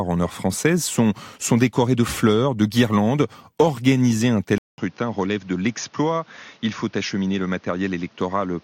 en heure française, sont, sont décorés de fleurs, de guirlandes, Organiser un tel scrutin relève de l'exploit. Il faut acheminer le matériel électoral